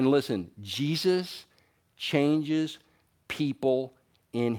and listen. Jesus changes people in